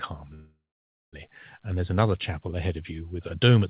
calmly. And there's another chapel ahead of you with a dome at